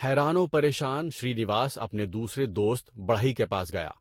حیران و پریشان شری نِواس اپنے دوسرے دوست، بڑھئی کے پاس گیا۔